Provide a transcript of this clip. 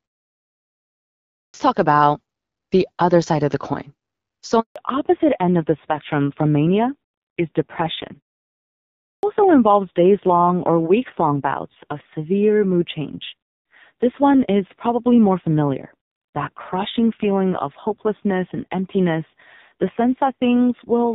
let's talk about the other side of the coin. So, the opposite end of the spectrum from mania is depression, also involves days long or weeks long bouts of severe mood change. This one is probably more familiar that crushing feeling of hopelessness and emptiness, the sense that things will